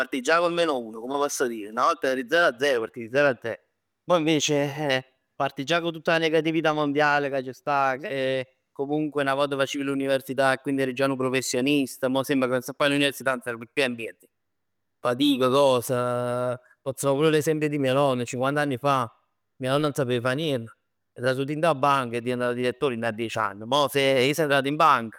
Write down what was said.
partì già con il meno uno, come posso dire? Una volta eri zero a zero, partivi zero a zero. Mo invece parti già co tutta la negatività mondiale ch' c' sta che comunque 'na vot facevi l'università e quindi eri già 'nu professionist. Mo sembra 'ca si faj l'università nun serv chiù 'a nient. Fatic, cos, pozz fa pur l'esempio di mio nonno. Cinquant'anni fa mio nonno nun sape fa nient, è trasut dint 'a banc, è diventato direttore dint 'a diec anni. Mo se- sei entrato in banca